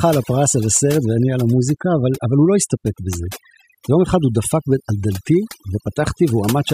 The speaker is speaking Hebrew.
על הפרס, על הסרט ואני על המוזיקה, אבל, אבל הוא לא הסתפק בזה. יום אחד הוא דפק על דלתי, ופתחתי, והוא עמד שם